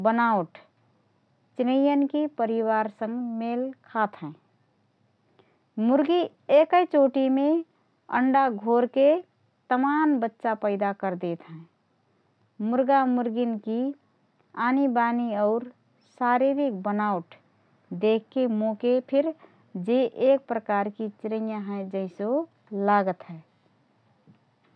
बनावट चिरैँयनकी परिवारसँग मेल खात हएँ । मुर्गिया एकए चोटीमे अन्डा घोरके तमान बच्चा पैदा करदेत हएँ । मुर्गा मुर्गियनकी आनीबानी और शारीरिक बनावट देखके मोके फिर जे एक प्रकारकी चिरैँयए हएँ जैसो लागत हए ।